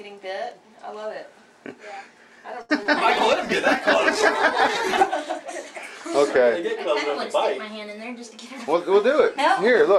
getting bit. I love it. Yeah. I don't really Michael, let him get that close. okay. They get close I kind of want to stick my hand in there just to get it. We'll, we'll do it. Here, look.